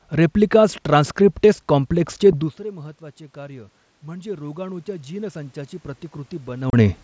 Replicas transcriptase कॉम्प्लेक्सचे दुसरे महत्त्वाचे कार्य म्हणजे रोगाणूच्या जीनसंचाची प्रतिकृती बनवणे.